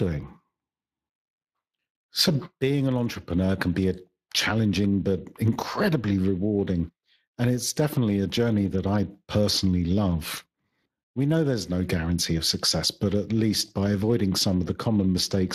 doing. So, being an entrepreneur can be a challenging but incredibly rewarding. And it's definitely a journey that I personally love. We know there's no guarantee of success, but at least by avoiding some of the common mistakes